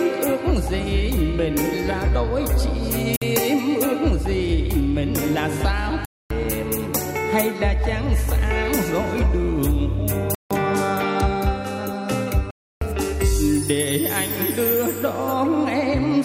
ước gì mình là đôi chim ước gì mình là sao đêm hay là trăng sáng rỗi đường hoa để anh đưa đón em